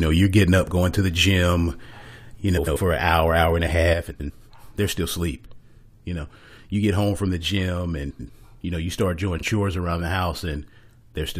know, you're getting up, going to the gym, you know, for an hour, hour and a half, and they're still asleep. You know, you get home from the gym and, you know, you start doing chores around the house and they're still